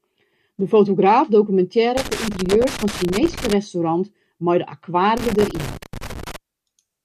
De fotograaf dokumintearret de ynterieurs fan Sjineeske restaurants mei de akwaria dêryn.